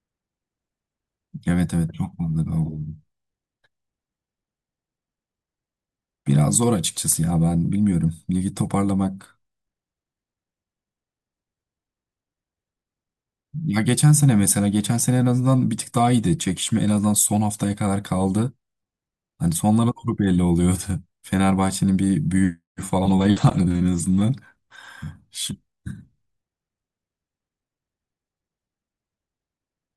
Evet evet çok fazla. oldu. Biraz zor açıkçası ya ben bilmiyorum. Ligi toparlamak Ya geçen sene mesela geçen sene en azından bir tık daha iyiydi. Çekişme en azından son haftaya kadar kaldı. Hani sonlara doğru belli oluyordu. Fenerbahçe'nin bir büyük falan olayı vardı en azından. Şimdi,